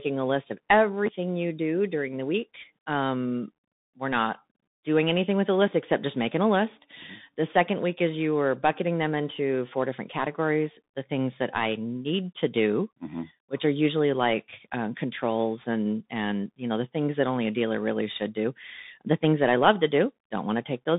making a list of everything you do during the week. Um, we're not doing anything with a list except just making a list. Mm-hmm. The second week is you were bucketing them into four different categories the things that I need to do, mm-hmm. which are usually like um, controls and, and, you know, the things that only a dealer really should do, the things that I love to do, don't want to take those